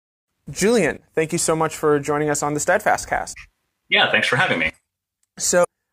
Julien, thank you so much for joining us on the Steadfast Cast. Yeah, thanks for having me. So,